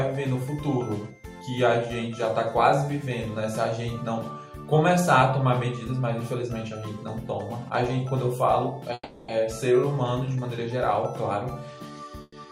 viver no futuro, que a gente já está quase vivendo, né? Se a gente não começar a tomar medidas, mas infelizmente a gente não toma. A gente, quando eu falo, é ser humano de maneira geral, claro.